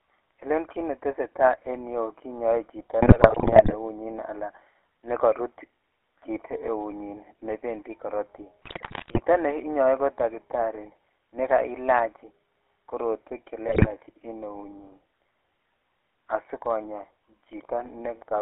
Elen kit netesetai en yuu kinyoe chito nekaumian eunyin ana nekorut kit eunyin nebendi koritik chito neinyoe ko dakitari nekaiilach tuguk che lelach en eunyin asikonya nekaumian